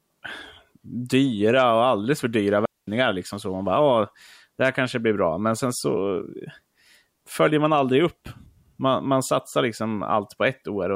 dyra och alldeles för dyra värvningar. Liksom så man bara, Åh, det här kanske blir bra. Men sen så följer man aldrig upp. Man, man satsar liksom allt på ett år och